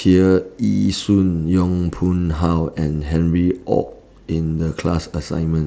Tear Ee Soon Yong Pung How and Harry ORD in The class assignment